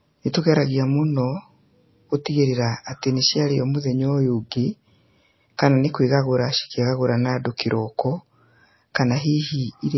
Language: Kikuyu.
nĩ tũgeragia mũno gũtigĩrĩra atĩ nĩ ciarĩyo mũthenya ũyũ ũngĩ, kana nĩ kwĩgagũra cikegagũra nandũ kĩroko, kana hihi